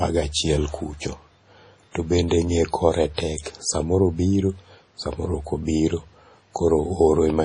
gi achiel kucho, to bende nge' kore tek samoro obiro samoro okobiro koro oro